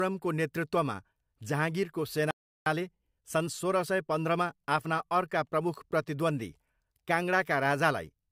खुर्रमको नेतृत्वमा जहाँगिरको सेनाले सन् सोह्र सय पन्ध्रमा आफ्ना अर्का प्रमुख प्रतिद्वन्द्वी, काङ्गडाका राजालाई